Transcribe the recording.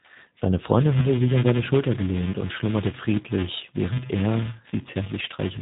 Seine Freundin hatte sich an seine Schulter gelehnt und schlummerte friedlich, während er sie zärtlich streichelte.